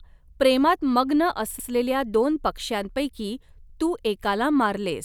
प्रेमात मग्न असलेल्या दोन पक्ष्यांपैकी तू एकाला मारलेस.